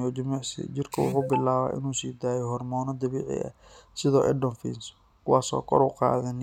jimicsi, jirku wuxuu bilaabaa inuu sii daayo hormoono dabiici ah sida endorphins kuwaas oo kor u qaada